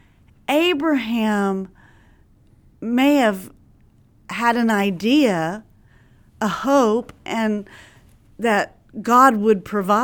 Abraham may have had an idea, a hope, and that God would